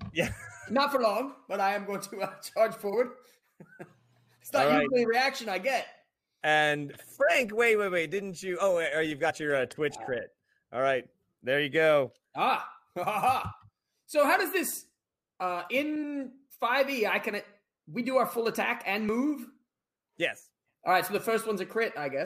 Yeah. Not for long, but I am going to uh, charge forward. it's not usually a reaction I get. And Frank, wait, wait, wait. Didn't you? Oh, oh you've got your uh, Twitch crit. All right. There you go. Ah. so how does this uh, in 5e I can we do our full attack and move? Yes. All right, so the first one's a crit, I guess.